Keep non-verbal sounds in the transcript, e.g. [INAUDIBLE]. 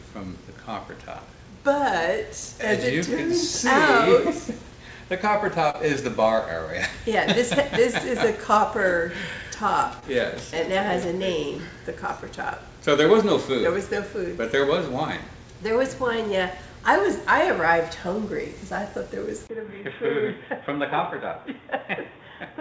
from the Copper Top. But, as, as can see, out... [LAUGHS] the Copper Top is the bar area. yeah, this, this is a [LAUGHS] copper top. Yes. It now has a name, the Copper Top. So there was no food. There was no food. But there was wine. There was wine, yeah. I was I arrived hungry because I thought there was going to be food from the Copper Top. [LAUGHS] yes. But it